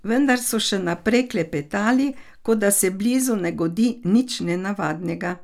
Vendar so še naprej klepetali, kot da se blizu ne godi nič nenavadnega.